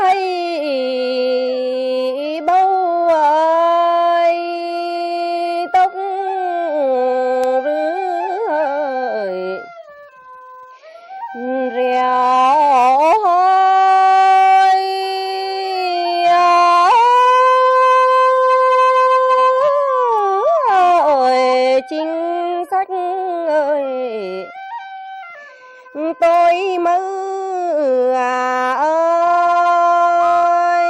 hay